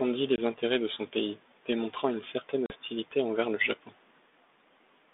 défendit les intérêts de son pays, démontrant une certaine hostilité envers le Japon.